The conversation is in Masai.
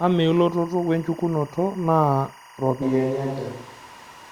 Amaa elototo wo enchukunoto naa ropiyani aja?